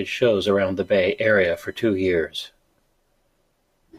shows around the Bay area for two years.